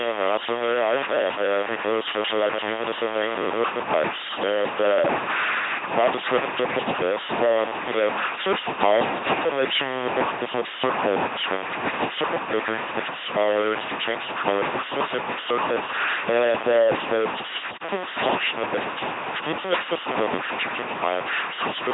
a mouse on their iPad. Uh, people especially like to use it as their main work device. And uh, I'll just go ahead and jump into this. Um, you know, first of all, Apple makes you work with this little circle on the screen. You can make that circle bigger, you can make it smaller, you can change the color, but it still looks like a big circle. And uh, you know, just give us the option to make it's an accessibility feature keep in mind so it's supposed